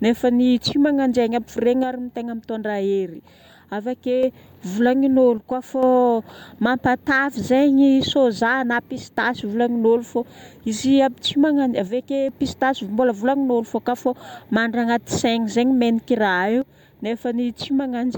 nefany tsy magnano zegny aby fa regny ary no tegna mitondra hery. Avake volagnin'olo koa volagnin'olo koa fô mampatavy zegny ny soja, na pistasy volagnin'olo fô izy iaby tsy magnano- avake pistasy mbola volagnin'olo fô ka fô mandry agnaty saigna menak'i raha io nefany tsy magnano